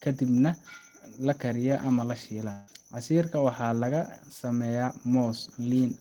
kadibna lagu kariyaa ama la shiilaa. Casiirka waxaa laga sameeyaa moos, liin,